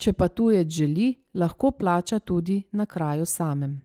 Če pa tujec želi, lahko plača tudi na kraju samem.